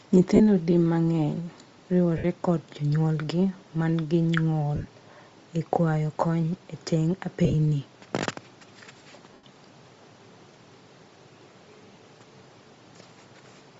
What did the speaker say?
Nyithindo di mang'eny riwore kod jonyuolgi man gi ng'ol e kwayo kony e teng apeyni.